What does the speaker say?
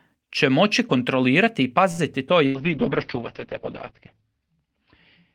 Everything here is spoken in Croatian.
će moći kontrolirati i paziti to jel vi dobro čuvate te podatke